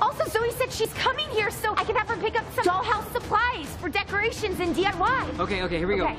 Also, Zoe said she's coming here so I can have her pick up some dollhouse supplies for decoration innovations in DIY. Okay, okay, here we okay.